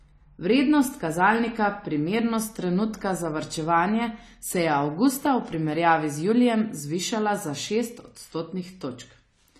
Vrednost kazalnika primernost trenutka za varčevanje se je avgusta v primerjavi z julijem zvišala za šest odstotnih točk.